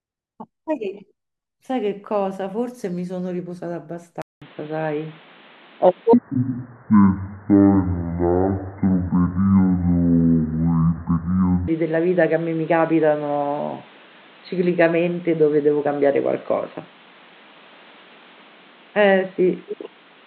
Ma Sai che, sai che cosa? Forse mi sono riposata abbastanza, sai? O forse sto in un altro periodo, quei periodi della vita che a me mi capitano ciclicamente dove devo cambiare qualcosa. Eh sì, no, il marito non lo voglio cambiare,